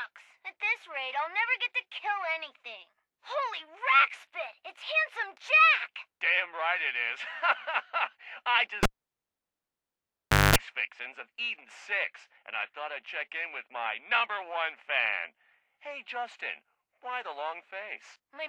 At this rate, I'll never get to kill anything. Holy rackspit! It's Handsome Jack! Damn right it is. I just fixins of Eden 6, and I thought I'd check in with my number one fan. Hey, Justin, why the long face? My